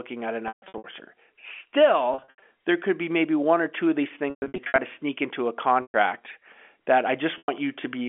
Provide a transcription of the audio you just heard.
looking at an outsourcer. Still, there could be maybe one or two of these things that they try to sneak into a contract that I just want you to be